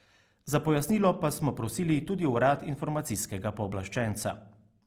Za pojasnilo pa smo prosili tudi urad informacijskega pooblaščenca.